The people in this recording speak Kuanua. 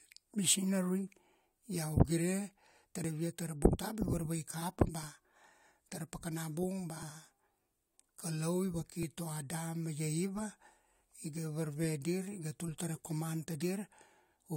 missionary, iau gire tadavia tara buk tabu i varavikapa ba tara pakana bung, ba Kalau i vaki ToAdam ma IaEva, iga varve dir, iga tul tar ra command tadir,